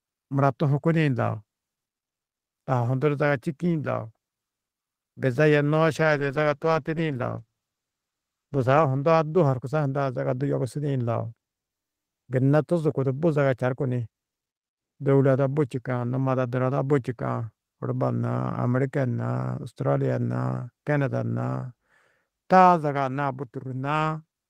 mura tuhukudĩ lau, dahu hundu du zaga čîkiĩ lau, biza yê nooša ada yê zaga tuatidĩ lau, busahu hundã du horkusa hundã zaga du yogusidĩ lau, gunna tuzukudu bu zaga čaruku ni dôula ada bu čîkã numa-ã ada dunada bu čîkã Urupa naa AmîrikA naa Ustralia naa Keneda naa, taa zaga anna-ã bu tûrrunnãá